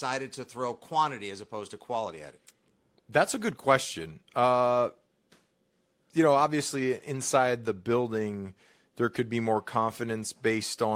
decided to throw quantity as opposed to quality at it. That's a good question. Uh, you know, obviously inside the building, there could be more confidence based